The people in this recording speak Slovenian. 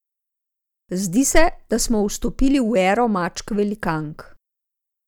Zdi se, da smo vstopili v ero mačk velikank.